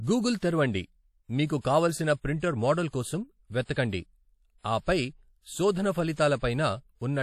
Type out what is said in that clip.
Google తెరవండి, మీకు కావలసిన ప్రింటర్ మోడల్ కోసం వెతకండి, ఆపై శోధన ఫలితాల పైన ఉన్న